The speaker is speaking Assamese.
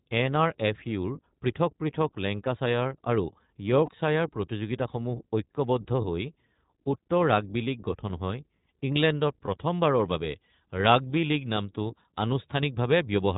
এন.আৰ.এফ. ইউ.-ৰ পৃথক পৃথক লেংকাশ্বায়াৰ আৰু য়ৰ্কশ্বায়াৰ প্ৰতিযোগিতাসমূহ ঐকবদ্ধ হৈ উত্তৰ ৰাগবী লীগ গঠন হয়, ইংলেণ্ডত প্ৰথমবাৰৰ বাবে ৰাগবী লীগ নামটো আনুষ্ঠানিকভাৱে ব্যৱহাৰ